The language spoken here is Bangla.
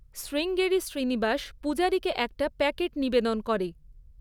শ্রীঙ্গেরি শ্রীনিবাস পূজারীকে একটা প্যাকেট নিবেদন করে।